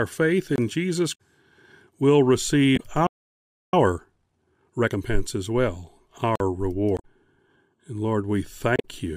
faith in Jesus will receive our recompense as well, our reward. And Lord, we thank